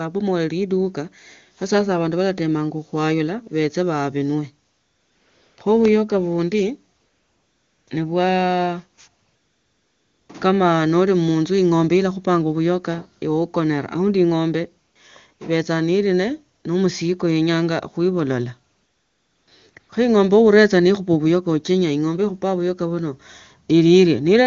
babomole liduka khu sasa bandu balatumanga khwayula beche babomole. Khe buikha bundi ni bwa kaa noli munzu muno ing’ombe ibecha neli ne musiko yenya khuibulana kho ing’ombe ne ulila nekhupa luyoka uchenya ing’ombe. Ikhupanga luyoka ino ne ri chende